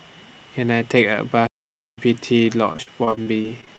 Can I Take A Bus P T Lodge one B